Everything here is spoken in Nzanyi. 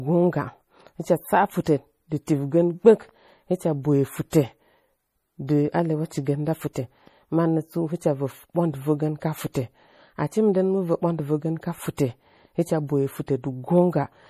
gongga tsa’a fɨtə dɨ tivigən gbək hɨcha ɓoye fɨtə “dɨ-alyaula chigə nda fɨtə” mannətsu hɨchha və ɓwandɨvəgən ka fɨtə achi mɨndən mɨ və ɓwandɨvəgən ka fɨtə, hɨcha boye fɨtə nɨ gongga